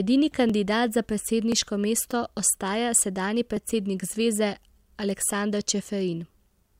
Edini kandidat za predsedniško mesto ostaja sedanji predsednik zveze Aleksander Čeferin.